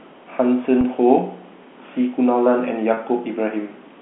Hanson Ho C Kunalan and Yaacob Ibrahim